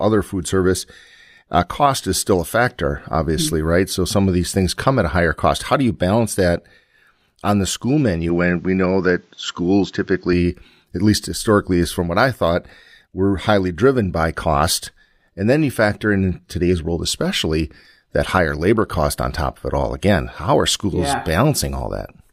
other food service, uh, cost is still a factor, obviously, mm-hmm. right? So some of these things come at a higher cost. How do you balance that on the school menu when we know that schools typically, at least historically, is from what I thought, were highly driven by cost? And then you factor in today's world, especially that higher labor cost on top of it all. Again, how are schools yeah. balancing all that?